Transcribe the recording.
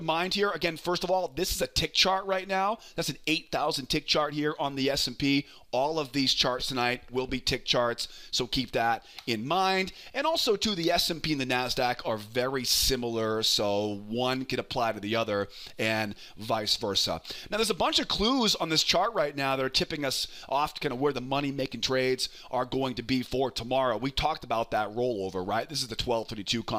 mind here. Again, first of all, this is a tick chart right now. That's an 8,000 tick chart here on the S&P all of these charts tonight will be tick charts, so keep that in mind. And also, too, the S&P and the Nasdaq are very similar, so one can apply to the other, and vice versa. Now, there's a bunch of clues on this chart right now that are tipping us off to kind of where the money-making trades are going to be for tomorrow. We talked about that rollover, right? This is the 1232